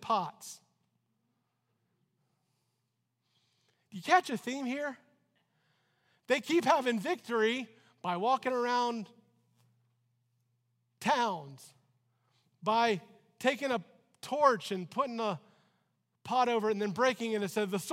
pots. You catch a theme here? They keep having victory by walking around towns, by taking a torch and putting a pot over and then breaking it. It says, The